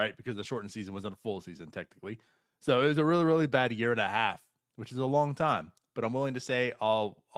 right, because the shortened season wasn't a full season technically, so it was a really really bad year and a half, which is a long time. But I'm willing to say I'll